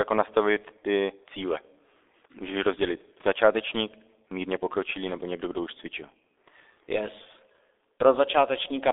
jako nastavit ty cíle? Můžeš rozdělit začátečník, mírně pokročilý, nebo někdo, kdo už cvičil. Yes. Pro začátečníka